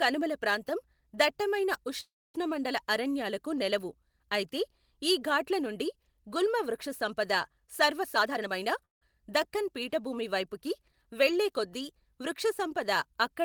కనుమల ప్రాంతం దట్టమైన ఉష్ణమండల అరణ్యాలకు నెలవు, అయితే ఈ ఘాట్ల నుండి గుల్మ వృక్షసంపద సర్వసాధారణమైన దక్కన్ పీఠభూమి వైపుకి వెళ్ళే కొద్దీ వృక్షసంపద